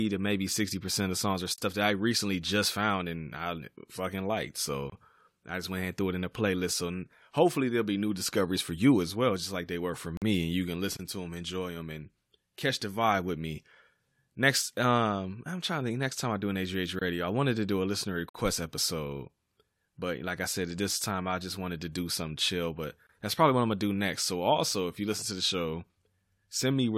to maybe 60% of the songs, are stuff that I recently just found and I fucking liked. So I just went and threw it in the playlist. So hopefully there'll be new discoveries for you as well, just like they were for me. And you can listen to them, enjoy them, and catch the vibe with me. Next, um, I'm trying to think. Next time I do an HVH radio, I wanted to do a listener request episode, but like I said, at this time I just wanted to do something chill. But that's probably what I'm gonna do next. So also, if you listen to the show, send me